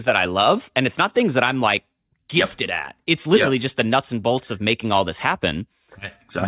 that I love and it's not things that I'm like gifted at. It's literally just the nuts and bolts of making all this happen. exactly.